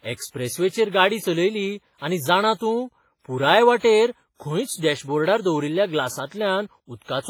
एक्स्प्रेसवेचेर गाडी चलयली आनी जाणा तूं, पुराय वाटेर खंयच डॅशबोर्डार दवरिल्ल्या ग्लासांतल्यान उदकाचो